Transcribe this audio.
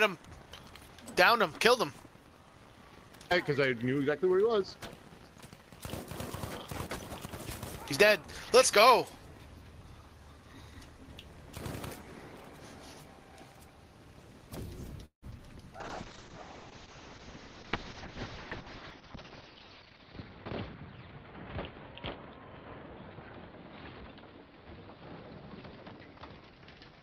him. Downed him. Killed him. Because I knew exactly where he was. He's dead. Let's go.